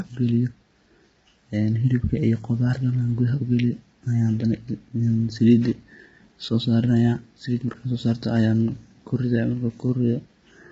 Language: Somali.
ugaliyoh Aya helibka qothar kuthar ugaliyoh Aya Salida sosarayana saalit marka so sartoh Ayan kurithaya marka kurithoh